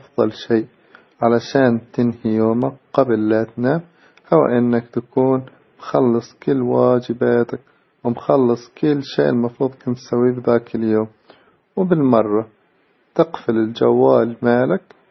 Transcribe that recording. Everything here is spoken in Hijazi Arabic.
وأفظل شي علشان تنهي يومك قبل لا تنام هو إنك تكون مخلص كل واجباتك ومخلص كل شيء المفروظ إنك تسويه ذاك اليوم وبالمرة تقفل الجوال مالك